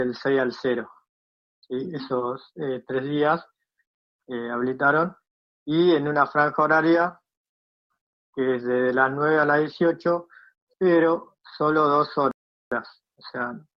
del 6 al 0. Esos eh, tres días eh, habilitaron y en una franja horaria que es de las 9 a las 18, pero solo dos horas. O sea,